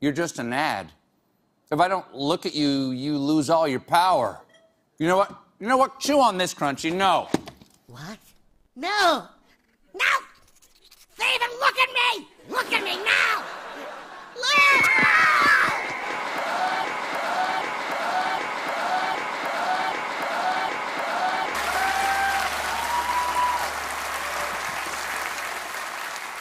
you're just an ad. If I don't look at you, you lose all your power. You know what? You know what? Chew on this, Crunchy. No. What? No. No. Stephen, look at me. Look at me now. Look.